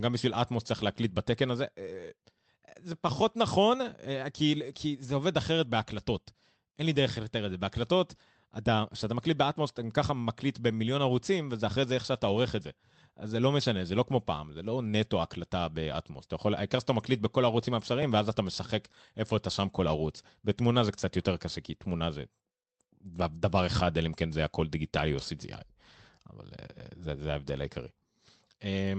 גם בשביל אטמוס צריך להקליט בתקן הזה. אה, זה פחות נכון, אה, כי, כי זה עובד אחרת בהקלטות. אין לי דרך לתאר את זה. בהקלטות, כשאתה מקליט באטמוס, אתה ככה מקליט במיליון ערוצים, וזה אחרי זה איך שאתה עורך את זה. אז זה לא משנה, זה לא כמו פעם, זה לא נטו הקלטה באטמוס. אתה יכול, העיקר שאתה מקליט בכל הערוצים האפשריים, ואז אתה משחק איפה אתה שם כל ערוץ. בתמונה זה קצת יותר קשה, כי תמונה זה דבר אחד, אלא אם כן זה הכל דיגיטלי או CGI. אבל אה, זה, זה ההבדל העיקרי. אמ,